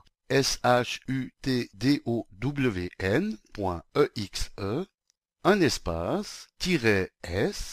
s h u t d o w nexe e, un espace, S,